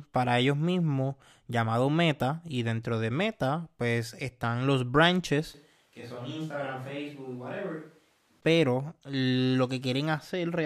para ellos mismos llamado Meta y dentro de Meta pues están los branches que son Instagram, Facebook y whatever, pero lo que quieren hacer